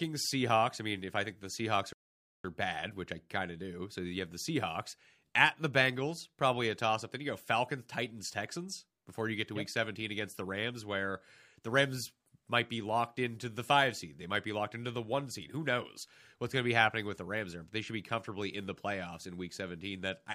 Vikings, Seahawks. I mean, if I think the Seahawks are bad, which I kind of do, so you have the Seahawks, at the Bengals, probably a toss up. Then you go Falcons, Titans, Texans before you get to yep. week 17 against the Rams, where the Rams might be locked into the five seed. They might be locked into the one seed. Who knows what's going to be happening with the Rams there? But they should be comfortably in the playoffs in week 17. That I,